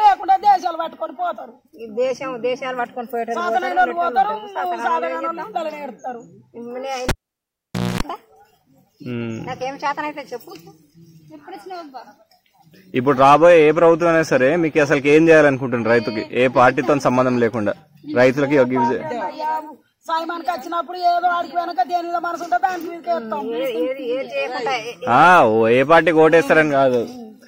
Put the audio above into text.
ఇప్పుడు రాబోయే ఏ ప్రభుత్వం అయినా సరే మీకు అసలు ఏం చేయాలనుకుంటున్నారు రైతుకి ఏ పార్టీతో సంబంధం లేకుండా రైతులకి సైమానికి వచ్చినప్పుడు ఏదో ఆడికి వెనక దేని మీద మనసు ఉంటే దాని మీదకి వేస్తాం ఏ పార్టీ ఓటేస్తారని కాదు